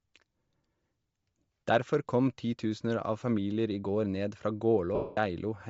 Derfor kom titusener av familier i går ned fra Gålå, Geilo,